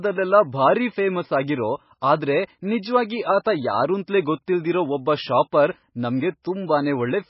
ಮೀಡಿಯಾದಲ್ಲೆಲ್ಲ ಭಾರೀ ಫೇಮಸ್ ಆಗಿರೋ ಆದ್ರೆ ನಿಜ್ವಾಗಿ ಆತ ಯಾರೂಂತ್ಲೇ ಗೊತ್ತಿಲ್ದಿರೋ ಒಬ್ಬ ಷಾಪರ್ ನಮ್ಗೆ ತುಂಬಾನೇ ಒಳ್ಳೆ